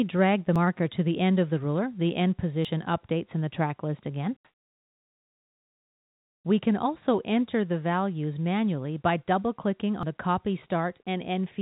drag the marker to the end of the ruler. The end position updates in the track list again. We can also enter the values manually by double-clicking on the Copy Start and End